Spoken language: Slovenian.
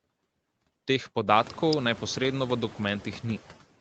Teh podatkov neposredno v dokumentih ni.